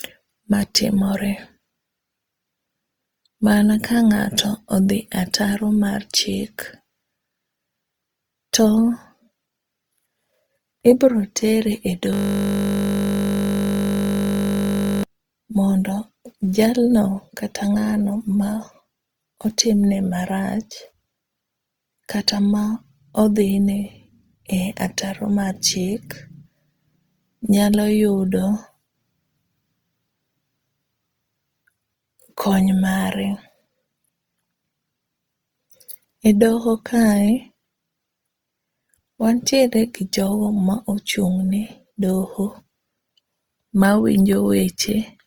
matimore. Mana ka ngáto odhi ataro mar chik, to ibiro tere mondo jalno kana ngáno ma otimne marach, kata ma odhine e ataro mar chik, nyalo yudo kony mare. E doho kae, wantiere gi jogo ma ochung'ne doho, mawinjo weche